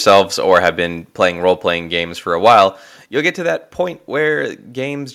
yourselves or have been playing role playing games for a while, you'll get to that point where games